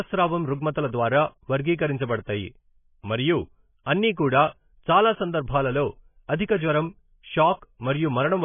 రక్తస్రావం రుగ్మతల ద్వారా వర్గీకరించబడతాయి మరియు అన్నీకూడా చాలా సందర్భాలలో అధిక జ్వరం, షాక్ మరియు మరణం